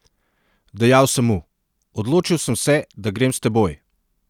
Dejal sem mu: ''Odločil sem se, da grem s teboj.